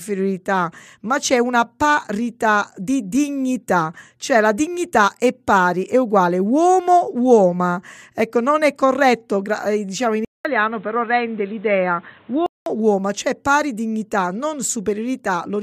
un'inferiorità, ma c'è una parità di dignità, cioè la dignità è pari, è uguale, uomo, uoma. Ecco, non è corretto, eh, diciamo in italiano, però rende l'idea uomo, uoma, cioè pari dignità, non superiorità, lo